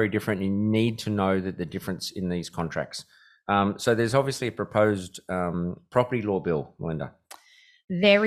different. You need to know that the difference in these contracts. Um, so there's obviously a proposed um, property law bill, Melinda. There